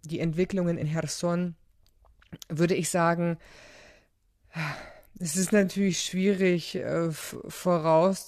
die Entwicklungen in Herson, würde ich sagen, es ist natürlich schwierig äh, vorauszusehen.